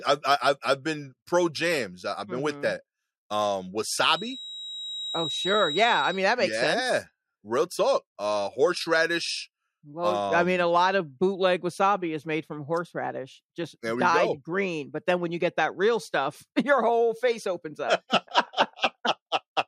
I've I've, I've been pro jams. I've been mm-hmm. with that. Um, wasabi. Oh sure, yeah. I mean that makes yeah. sense. Real talk. Uh, horseradish. Well, um, I mean, a um lot of bootleg wasabi is made from horseradish, just dyed go. green. But then when you get that real stuff, your whole face opens up.